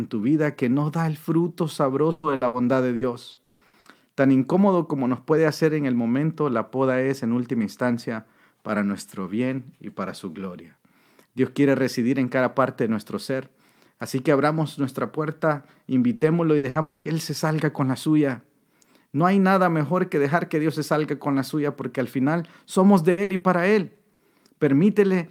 tu vida que no da el fruto sabroso de la bondad de Dios. Tan incómodo como nos puede hacer en el momento, la poda es en última instancia para nuestro bien y para su gloria. Dios quiere residir en cada parte de nuestro ser Así que abramos nuestra puerta, invitémoslo y dejamos Él se salga con la suya. No hay nada mejor que dejar que Dios se salga con la suya porque al final somos de Él y para Él. Permítele